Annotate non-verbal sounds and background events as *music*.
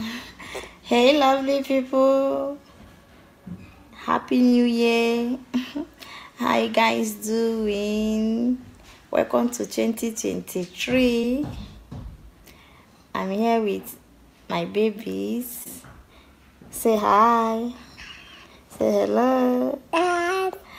*laughs* hey lovely people happy new year *laughs* how you guys doing welcome to 2023 i'm here with my babies say hi say hello Dad.